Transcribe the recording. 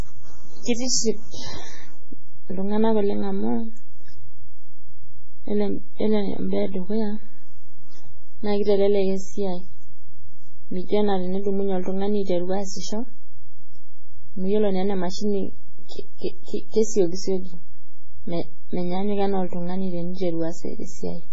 kitiship iltunganak oleng amu yiolo embae edukuya naa kitelelek esiai mijo ana tenidumunye oltungani aiteru aasisho amu yiolo naa ena mashini kesiokisioki menyaanyuk oltungani teniteru aas esiai